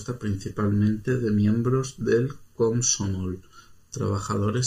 principalmente de miembros del Komsomol, trabajadores